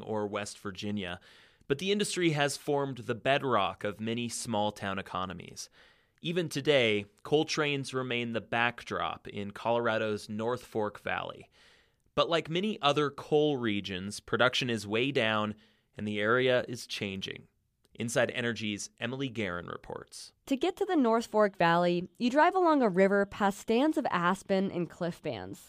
or West Virginia, but the industry has formed the bedrock of many small town economies. Even today, coal trains remain the backdrop in Colorado's North Fork Valley. But like many other coal regions, production is way down and the area is changing. Inside Energy's Emily Guerin reports. To get to the North Fork Valley, you drive along a river past stands of aspen and cliff bands.